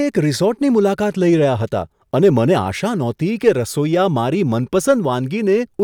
એક રિસોર્ટની મુલાકાત લઈ રહ્યા હતા અને મને આશા નહોતી કે રસોઈયા મારી મનપસંદ વાનગીને